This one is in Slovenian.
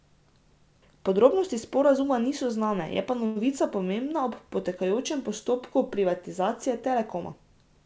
Podrobnosti sporazuma niso znane, je pa novica pomembna ob potekajočem postopku privatizacije Telekoma.